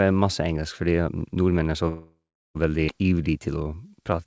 jeg masse engelsk, fordi nordmenn er så veldig ivrig til å prate